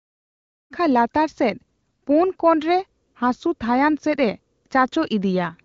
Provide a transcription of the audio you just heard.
ᱫᱚ ᱡᱚᱡᱚᱢ ᱱᱟᱠᱷᱟ ᱞᱟᱛᱟᱨ ᱥᱮᱫ ᱯᱳᱱ ᱠᱚᱬᱨᱮ ᱦᱟᱥᱩ ᱛᱷᱟᱹᱭᱟᱱ ᱥᱮᱫᱼᱮ ᱪᱟᱪᱳ ᱤᱫᱤᱭᱟ ᱾